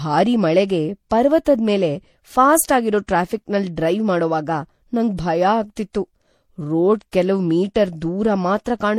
ಭಾರಿ ಮಳೆಗೆ ಪರ್ವತದ್ ಮೇಲೆ ಫಾಸ್ಟ್ ಆಗಿರೋ ಟ್ರಾಫಿಕ್ನಲ್ ಡ್ರೈವ್ ಮಾಡೋವಾಗ ನಂಗ್ ಭಯ ಆಗ್ತಿತ್ತು. ರೋಡ್ ಕೆಲವ್ ಮೀಟರ್ ದೂರ ಮಾತ್ರ